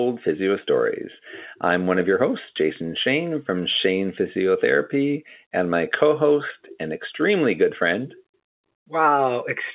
Physio Stories. I'm one of your hosts, Jason Shane from Shane Physiotherapy, and my co host and extremely good friend. Wow,